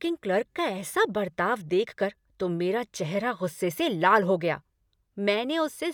booking clerk का ऐसा बर्ताव देखकर तो मेरा चेहरा गुस्से से लाल हो गया, मैंने उससे